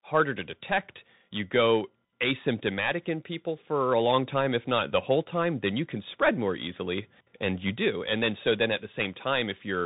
harder to detect, you go asymptomatic in people for a long time, if not the whole time, then you can spread more easily and you do. And then so then at the same time, if you're